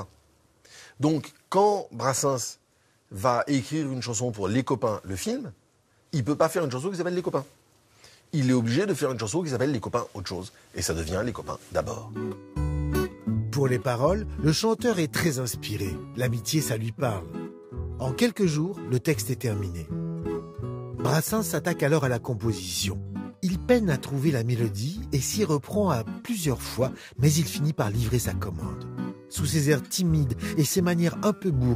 Donc quand Brassens va écrire une chanson pour Les copains, le film, il ne peut pas faire une chanson qui s'appelle Les copains. Il est obligé de faire une chanson qui s'appelle Les copains autre chose. Et ça devient Les copains d'abord. Pour les paroles, le chanteur est très inspiré. L'amitié, ça lui parle. En quelques jours, le texte est terminé. Brassens s'attaque alors à la composition. Il peine à trouver la mélodie et s'y reprend à plusieurs fois, mais il finit par livrer sa commande. Sous ses airs timides et ses manières un peu bourrues,